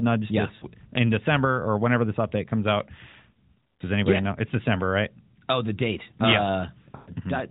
nudge yeah. this, in December or whenever this update comes out. Does anybody yeah. know? It's December, right? Oh, the date. Yeah. Uh, mm-hmm. I,